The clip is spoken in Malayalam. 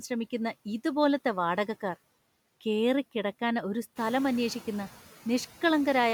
ശ്രമിക്കുന്ന ഇതുപോലത്തെ വാടകക്കാർ കേറിക്കിടക്കാൻ ഒരു സ്ഥലം അന്വേഷിക്കുന്ന നിഷ്കളങ്കരായ